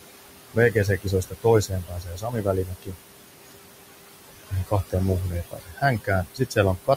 VGC-kisoista toiseen pääsee Sami Välimäki. Näihin kahteen muuhun ei pääse hänkään. Sitten siellä on